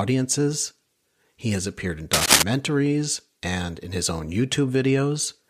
audiences. He has appeared in documentaries and in his own YouTube videos,